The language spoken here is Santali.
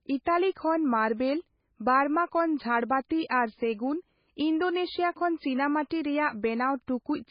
ᱤᱛᱟᱞᱤ ᱠᱷᱚᱱ ᱢᱟᱨᱵᱮᱹᱞ, ᱵᱟᱨᱢᱟ ᱠᱷᱚᱱ ᱡᱷᱟᱲᱵᱟᱹᱛᱤ ᱟᱨ ᱥᱮᱜᱩᱱ, ᱤᱱᱫᱳᱱᱮᱥᱤᱭᱟ ᱠᱷᱚᱱ ᱪᱤᱱᱟᱢᱟᱴᱤ ᱨᱮᱭᱟᱜ ᱵᱮᱱᱟᱣ ᱴᱩᱠᱩᱡ